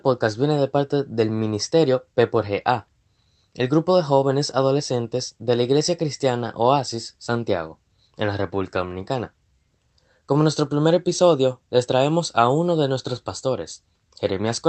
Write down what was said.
podcast viene de parte del Ministerio P por GA, el grupo de jóvenes adolescentes de la Iglesia Cristiana Oasis Santiago, en la República Dominicana. Como nuestro primer episodio, les traemos a uno de nuestros pastores, Jeremías